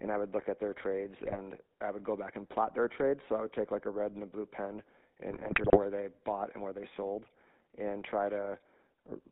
and i would look at their trades and i would go back and plot their trades so i would take like a red and a blue pen and enter where they bought and where they sold and try to